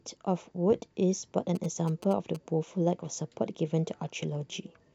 of WoT is but an example of the woeful lack of support given to archaeology